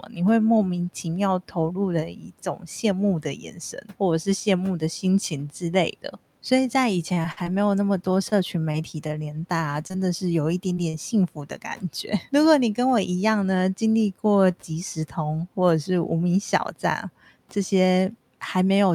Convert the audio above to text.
么，你会莫名其妙投入了一种羡慕的眼神或者是羡慕的心情之类的。所以在以前还没有那么多社群媒体的年代啊，真的是有一点点幸福的感觉。如果你跟我一样呢，经历过即时通或者是无名小站这些还没有